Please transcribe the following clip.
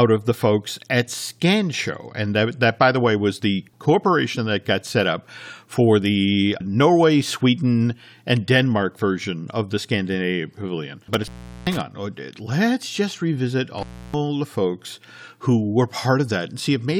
out of the folks at Scan Show. And that, that, by the way, was the corporation that got set up for the Norway, Sweden, and Denmark version of the Scandinavian Pavilion. But on, oh, let's just revisit all the folks who were part of that and see if